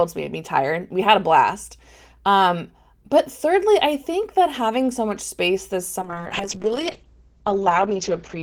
olds made me tired. We had a blast. Um, but thirdly, I think that having so much space this summer has really allowed me to